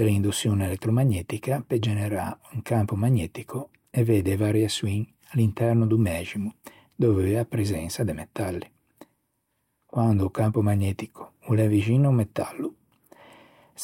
l'indoçion elettromagnetica pe generâ un campo magnetico e vedde e variaçioin à l'interno do mæximo dove l'é a presensa de metalli. Quande o campo magnetico o l'é vixin a-o metallo, se